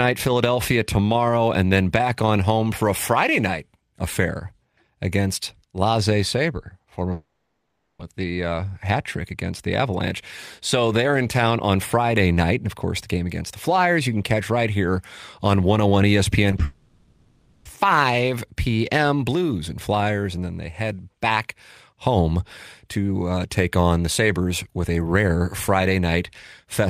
tonight, Philadelphia tomorrow, and then back on home for a Friday night affair against Laissez Sabre former with the uh, hat trick against the Avalanche. So they're in town on Friday night. And of course, the game against the Flyers you can catch right here on 101 ESPN 5 p.m. Blues and Flyers. And then they head back home to uh, take on the Sabres with a rare Friday night